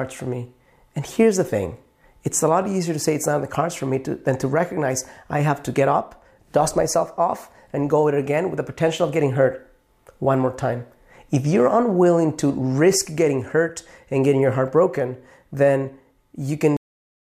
for me. And here's the thing. It's a lot easier to say it's not in the cards for me to, than to recognize I have to get up, dust myself off, and go it again with the potential of getting hurt. One more time. If you're unwilling to risk getting hurt and getting your heart broken, then you can